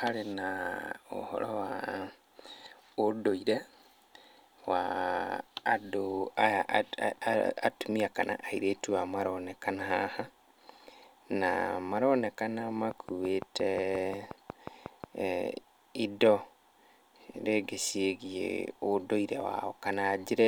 harĩ na ũhoro wa ũndũire wa andũ aya atumia kana airĩtu aya maronekana haha, na maronekana makuĩte indo rĩngĩ ciĩgiĩ ũndũire wao kana njĩra